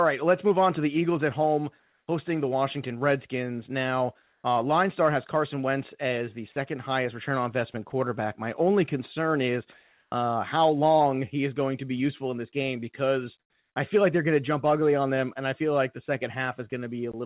right, let's move on to the Eagles at home hosting the Washington Redskins. Now, uh, Line Star has Carson Wentz as the second highest return on investment quarterback. My only concern is uh, how long he is going to be useful in this game because I feel like they're going to jump ugly on them, and I feel like the second half is going to be a little